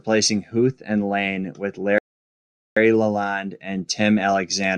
replacing Huth and Lane with Larry LaLonde and Tim Alexander,